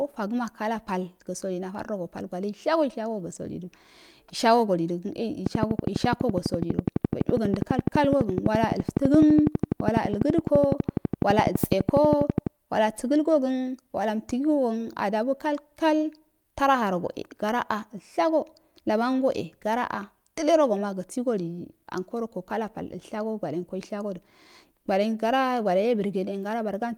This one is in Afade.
fogama kalapal gosoli na fara go pal gwalei shago ishaso go solidu ishago go solido ishako gari e sosolido meibugon kalal wala aittagan wata algadak wala altesekoo wala sagolgogan ala miligori dabukalkal taraba roso e gara a elshago labango e gara a dilerogoma sosai soli anko roko kala pal alshaso anko gwalenkoi shagodo gwalen gora gwalen yebargean gara bargom